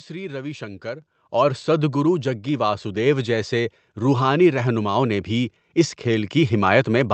سری روی شنکر، اور سدھ گرو جگّی واسودیو جیسے روحانی رہنماؤں نے بھی اس کھیل کی حمایت میں